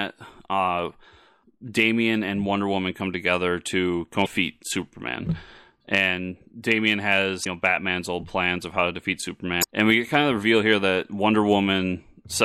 uh, Damian and Wonder Woman come together to come defeat Superman. And Damian has, you know, Batman's old plans of how to defeat Superman. And we get kind of the reveal here that Wonder Woman says